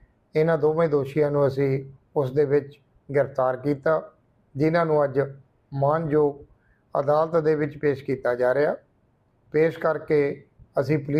ਇਹਨਾਂ ਦੋਵੇਂ ਦੋਸ਼ੀਆਂ ਨੂੰ ਅਸੀਂ ਉਸ ਦੇ ਵਿੱਚ ਗ੍ਰਿਫਤਾਰ ਕੀਤਾ ਜਿਨ੍ਹਾਂ ਨੂੰ ਅੱਜ ਮਾਨਯੋਗ ਅਦਾਲਤ ਦੇ ਵਿੱਚ ਪੇਸ਼ ਕੀਤਾ ਜਾ ਰਿਹਾ ਪੇਸ਼ ਕਰਕੇ ਅਸੀਂ